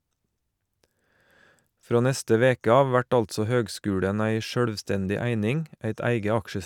Frå neste veke av vert altså høgskulen ei sjølvstendig eining, eit eige